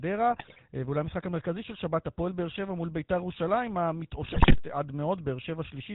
חדרה, אה, ואולי המשחק המרכזי של שבת, הפועל באר שבע מול ביתר ירושלים, המתאוששת עד מאוד, באר שבע שלישית